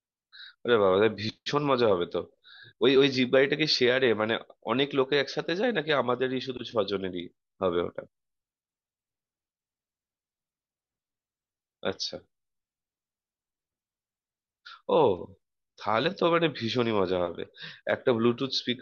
আরে বাবা তাহলে ভীষণ মজা হবে তো ওই ওই জিপ গাড়িটা কি শেয়ারে মানে অনেক লোকে একসাথে যায় নাকি আমাদেরই শুধু ছজনেরই হবে ওটা আচ্ছা ও তাহলে তো মানে ভীষণই মজা হবে একটা ব্লুটুথ স্পিকার